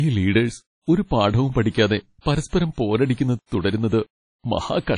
ഈ ലീഡേഴ്സ് ഒരു പാഠവും പഠിക്കാതെ പരസ്പരം പോരടിക്കുന്നത് തുടരുന്നത് മഹാകഷ്ടം